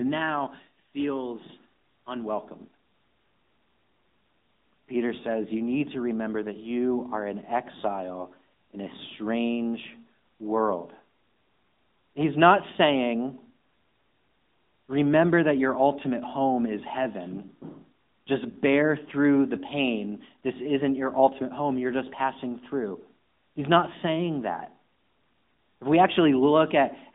now feels unwelcome. Peter says, You need to remember that you are an exile in a strange world. He's not saying, Remember that your ultimate home is heaven. Just bear through the pain. This isn't your ultimate home. You're just passing through. He's not saying that. If we actually look at